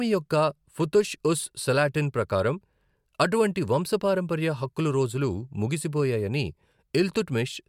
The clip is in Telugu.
యొక్క ఫుతుహ్ ఉస్ సలాటిన్ ప్రకారం, అటువంటి వంశపారంపర్య హక్కులు రోజులు ముగిసిపోయాయని ఇల్‌తుడ్‌మిస్